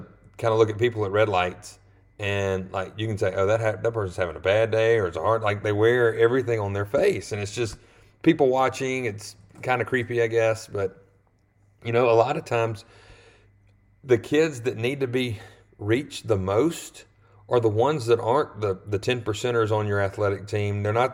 kind of look at people at red lights, and like you can say, oh, that ha- that person's having a bad day, or it's a hard. Like they wear everything on their face, and it's just people watching. It's kind of creepy, I guess, but you know, a lot of times the kids that need to be reached the most are the ones that aren't the, the 10 percenters on your athletic team. They're not